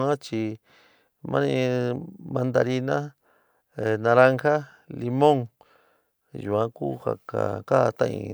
chi mani mandarina, naranja, limón yua kuu ja kajotainii